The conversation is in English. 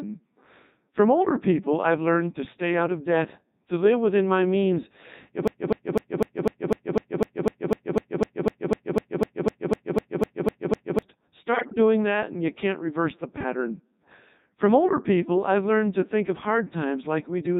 From older people, I've learned to stay out of debt, to live within my means. If Start doing that and you can't reverse the pattern. From older people, I've learned to think of hard times like we do